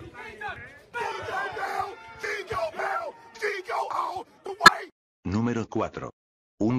Número 4.